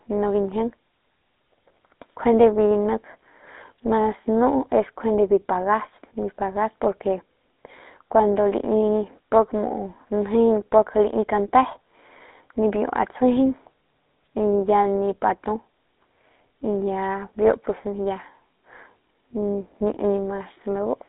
njiung, njuande nik mas nuu es biu pagas biu pagas porque cuando lai pik muu njejeung pik lai kante nibiu atsejeung y ya nip atu y ya nibiu pus ya nai mas bebu